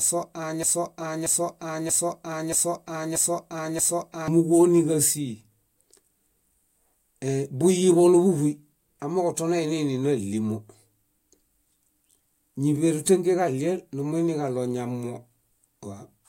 oso númuġoniġasii ee- buyiḃo núḃuhuy, amooġo tonainiini náɭimo. múḃerutengẽġaɭie numuiġaɭoñamuo.